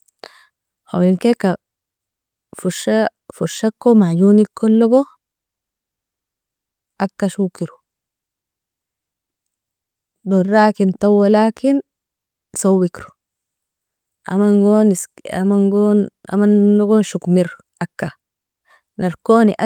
Awalinkelka forshako maajonikologo agka shokero, dorakin tawolakin sawekro amangon shokmer agka, narkoni